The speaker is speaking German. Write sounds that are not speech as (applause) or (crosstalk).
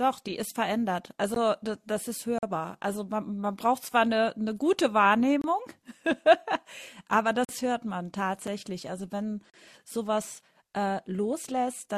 doch, die ist verändert. Also da- das ist hörbar. Also man, man braucht zwar eine, eine gute Wahrnehmung, (laughs) aber das hört man tatsächlich. Also wenn sowas äh, loslässt,